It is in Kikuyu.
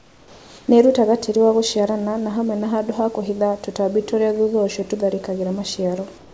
Nĩrutaga tĩri wa gũciarana na hamwe na handũ ha kũhitha tũtambi tũrĩa thutha ũcio tũtharĩkagĩra maciaro